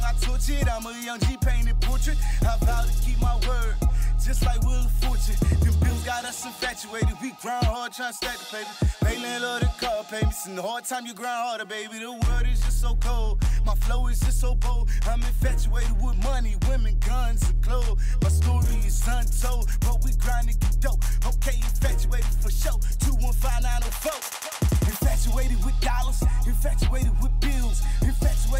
I touch it, I'm a young G painted portrait. I vow to keep my word, just like Wheel of Fortune. Them bills got us infatuated. We grind hard, trying to stack the paper. Mainland love the car payments, and the hard time you grind harder, baby. The world is just so cold. My flow is just so bold. I'm infatuated with money, women, guns, sun told, but we grinding dope. Okay, infatuated for show. 215904. Infatuated with dollars, infatuated with bills, infatuated